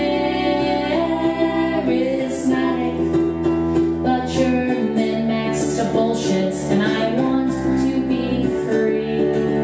charismatic but you're min-maxed bullshit and I want to be free